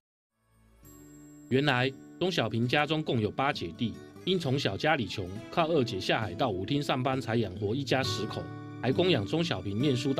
原来钟小平家中共有八姐弟，因从小家里穷，靠二姐下海到舞厅上班才养活一家十口，还供养钟小平念书